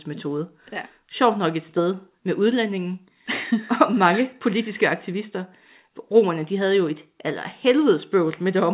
Ja. Sjovt nok et sted med udlændingen og mange politiske aktivister. Romerne, de havde jo et allerhelvedes helvedes bøvl med det